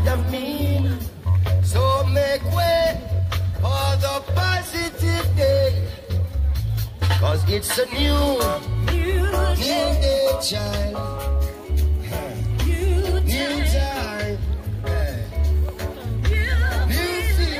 I mean. So make way for the positive day. Cause it's a new, new day, child.